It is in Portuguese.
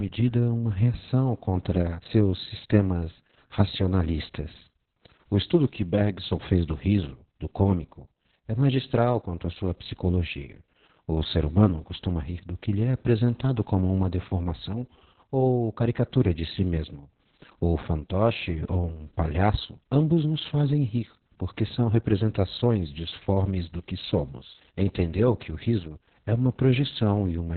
medida uma reação contra seus sistemas racionalistas. O estudo que Bergson fez do riso, do cômico, é magistral quanto à sua psicologia. O ser humano costuma rir do que lhe é apresentado como uma deformação ou caricatura de si mesmo. O fantoche ou um palhaço, ambos nos fazem rir porque são representações disformes do que somos. Entendeu que o riso é uma projeção e uma